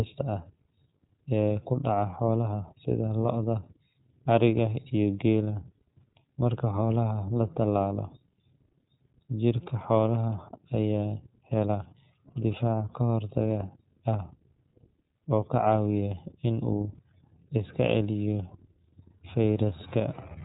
halista ah ee ku dhaca xoolaha sida lo’da, ariga, iyo geela. Marka xoolaha la tallalo, jirka xoolaha ayaa helaya difaac ka hortaga ah oo ka caawiya in uu iska celiyo fayrasyada